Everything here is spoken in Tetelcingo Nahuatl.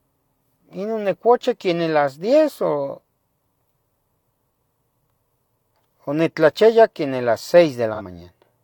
Ino nicuchi queneh las diez o nitlachia queneh las seis de la mañana.